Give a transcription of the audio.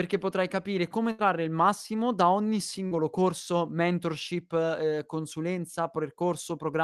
perché potrai capire come trarre il massimo da ogni singolo corso, mentorship, eh, consulenza, percorso, programma